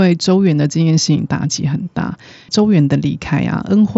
为周元的这件事情打击很大。周元的离开啊，恩